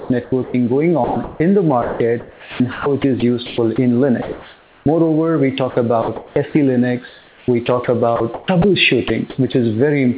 networking going on in the market and how it is useful in Linux. Moreover, we talk about SE Linux, we talk about troubleshootings, which is very